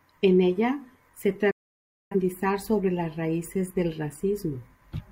En ella se trata profundizar sobre las raíces del racismo.